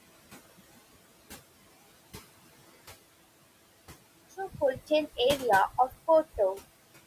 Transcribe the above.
It is now one of the municipalities of the Greater Metropolitan Area of Porto.